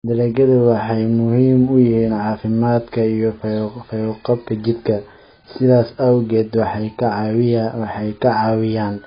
dalagyadu waxay muhiim u yihiin caafimaadka iyo fayo-qabka jidhka, sidaas awgeed waxay ka caawiyaan